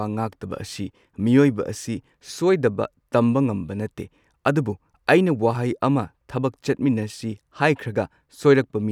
ꯉꯥꯛꯇꯕ ꯑꯁꯤ ꯃꯤꯑꯣꯏꯕ ꯑꯁꯤ ꯁꯣꯏꯗꯕ ꯇꯝꯕ ꯉꯝꯕ ꯅꯠꯇꯦ꯫ ꯑꯗꯨꯕꯨ ꯑꯩꯅ ꯋꯥꯍꯩ ꯑꯃ ꯊꯕꯛ ꯆꯠꯃꯤꯟꯅꯁꯤ ꯍꯥꯏꯈ꯭ꯔꯒ ꯁꯣꯏꯔꯛꯄ